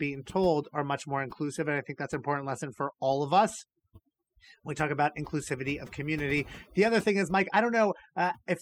being told are much more inclusive. And I think that's an important lesson for all of us. When we talk about inclusivity of community. The other thing is, Mike, I don't know uh, if